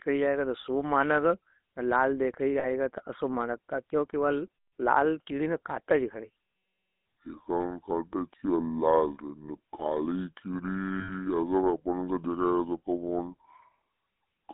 देखें जाएगा तो सुमानग, लाल देखें जाएगा तो असुमानग का। क्योंकि वाल लाल कीड़ीन काताजी खड़ी। एकान काताजी वाल लाल है। काले कीड़ीन दो प्रकार के आओ, एक लाल भी आओ, नेक काले देखें जाएगा तो सुमानग, लाल